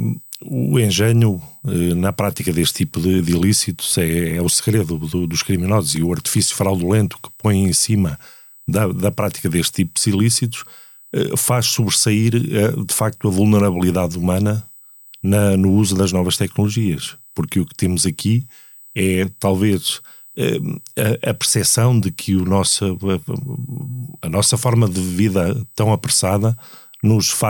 o engenho eh, na prática deste tipo de, de ilícitos é, é, o segredo do, dos criminosos e o artifício fraudulento que põe em cima da, da prática deste tipo de ilícitos eh, faz sobressair, eh, de facto, a vulnerabilidade humana na, no uso das novas tecnologias. Porque o que temos aqui é, talvez, a, a percepção de que o nosso a, a nossa forma de vida tão apressada nos